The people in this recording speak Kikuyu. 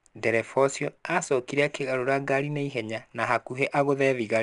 Ndereba ũcio aacokire akĩgarũra ngari na ihenya na hakuhĩ agũthe thigari.